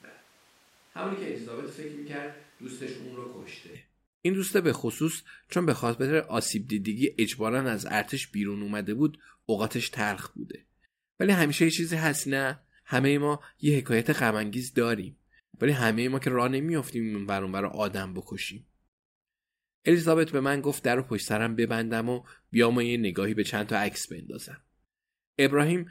بودند همونی که الیزابت فکر میکرد دوستش اون رو کشته این دوست به خصوص چون به خاطر آسیب دیدگی اجبارا از ارتش بیرون اومده بود اوقاتش ترخ بوده ولی همیشه یه چیزی هست نه همه ما یه حکایت غمانگیز داریم ولی همه ما که راه نمیافتیم این ور آدم بکشیم الیزابت به من گفت در رو پشت سرم ببندم و بیا ما یه نگاهی به چند تا عکس بندازم ابراهیم